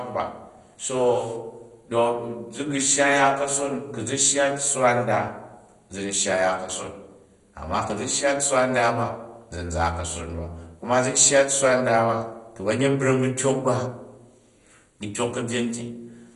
mba. So don zi gu̱ shya ya ka̱son ku̱ zi shya tsswa nda zi ni shya ya kason. Amma ku̱ zi shya tsswa nda ba zi n za kason ba. Kuma zi ni shya tsswa nda ba ku̱ ba̱nyet bra̱ng dityok ba dityok ka̱byen tu,